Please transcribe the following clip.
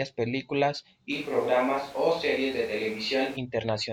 películas y programas o series de televisión internacionales.